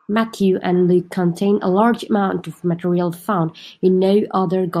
Matthew and Luke contain a large amount of material found in no other